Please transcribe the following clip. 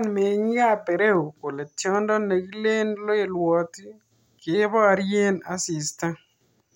mengik ap Peru kole tiondo nekile lelwot nekiparie asista